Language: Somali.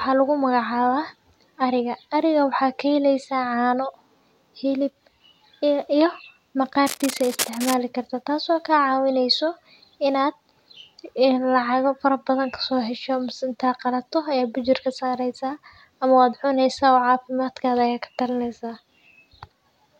wxa lagu magacaba ariga, ariga wxa kaheleysa cana hilib, iyo maqarkisa isticmalakarta tas o kacawineysa inad lacaga farabadan kasohesho mise inta qalato ayad bujurka sareysa ama wadcuneysa o cafimadkaga yad katalineysa .